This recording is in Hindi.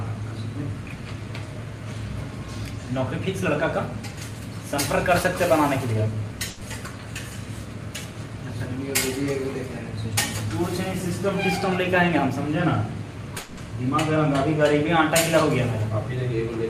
नौकरी फिक्स लड़का का संपर्क कर सकते बनाने के लिए सिस्टम अच्छा, सिस्टम लेके आएंगे हम समझे ना दिमाग था अभी गरीबी आटा गीला हो गया मेरा काफी तो ये बोल ले